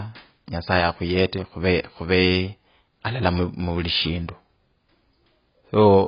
nyasaye akhuyete khu khuve alala mu mu muvulishindu so